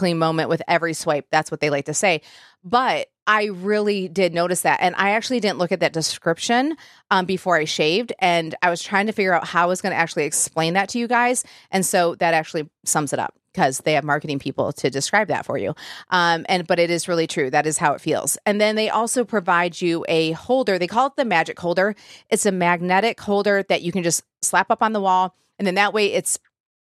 clean moment with every swipe. That's what they like to say. But I really did notice that. And I actually didn't look at that description um, before I shaved. And I was trying to figure out how I was going to actually explain that to you guys. And so that actually sums it up because they have marketing people to describe that for you. Um, and but it is really true. That is how it feels. And then they also provide you a holder. They call it the magic holder. It's a magnetic holder that you can just slap up on the wall, and then that way it's